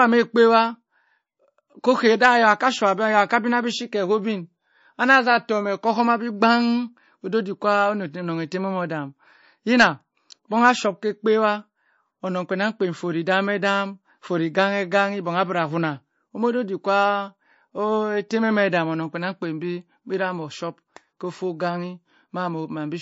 kephawa kokeh dah ayah kah showah bi ayah akah bina bishi keh ho gbin anah zha homeh okho homa bi gbann odey dik kah kwa onongh ettem onoh dham yina kbong ashoow kah kpaywha onong kpienankpien folh eddam edham folh ganegange bungh abral whuna odey dik kwa ottem omoh onong kpienankpien bi eddena moh shupe koh folh ganghi mah mann bi